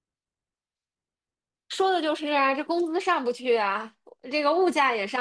说的就是啊，这工资上不去啊，这个物价也上